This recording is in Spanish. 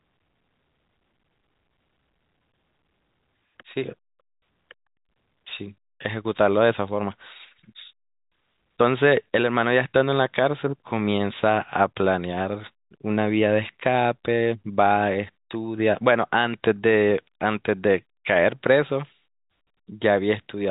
Sí, sí, ejecutarlo de esa forma. Entonces, el hermano ya estando en la cárcel comienza a planear una vía de escape, va a estudiar, bueno, antes de, antes de caer preso Ya había estudiado